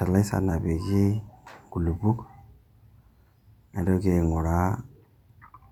fertiliser napiki inkulukuok, naitoki si aing'uraa